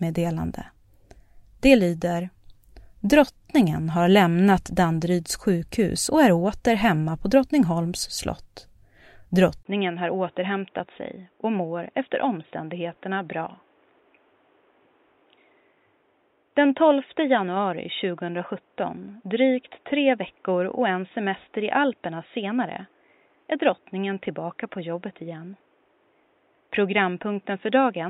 pressmeddelande. Det lyder Drottningen har lämnat Danderyds sjukhus och är åter hemma på Drottningholms slott. Drottningen har återhämtat sig och mår efter omständigheterna bra. Den 12 januari 2017, drygt tre veckor och en semester i Alperna senare, är drottningen tillbaka på jobbet igen. Programpunkten för dagen?